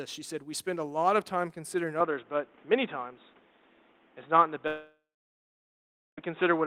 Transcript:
this. She said, We spend a lot of time considering others, but many times it's not in the best consider what others